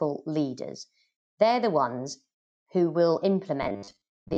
leaders. They're the ones who will implement